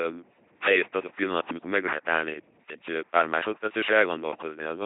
eljött az a pillanat, amikor meg lehet állni egy pár másodperc, és elgondolkozni azon,